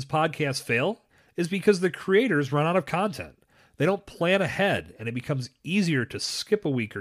podcasts fail is because the creators run out of content. They don't plan ahead, and it becomes easier to skip a week or